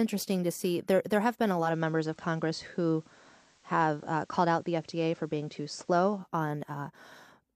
interesting to see. There, there have been a lot of members of Congress who have uh, called out the FDA for being too slow on uh,